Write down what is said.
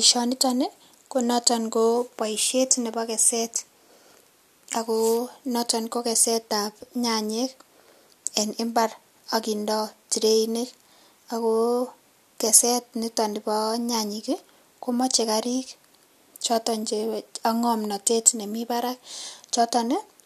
Boisioni nitoon ii ko notoon boisiet nebo keset ago notoon ko keset ab nyanyek en mbar agindaa trainik ako keset nitoon bo nyanyiik ii komachei kariik chotoon che ak ngamnatet nemii baraak chotoon ii